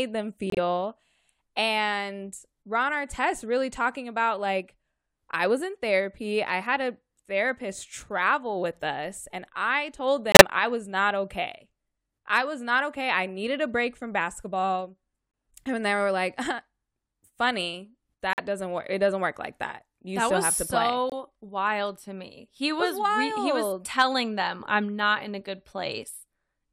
them feel and Ron Artest really talking about like, I was in therapy. I had a therapist travel with us, and I told them I was not okay. I was not okay. I needed a break from basketball. And they were like, funny, that doesn't work. It doesn't work like that. You that still have to so play. So wild to me. He was, was re- he was telling them I'm not in a good place,